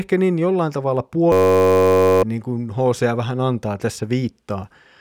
ehkä niin jollain tavalla puolimuodollisesti, niin kuin HCA vähän antaa tässä viittaa,